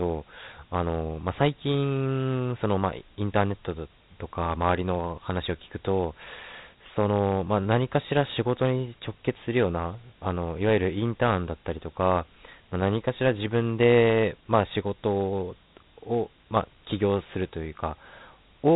ど、あの、まあ、最近、その、まあ、インターネットだとか、周りの話を聞くと、その、まあ、何かしら仕事に直結するような、あの、いわゆるインターンだったりとか、まあ、何かしら自分で、まあ、仕事を、まあ、起業するというか、